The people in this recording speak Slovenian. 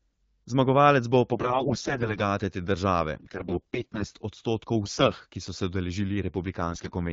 Zmagovalec bo pobral vse delegate te države, kar bo petnajst odstotkov vseh, ki so se udeležili republikanske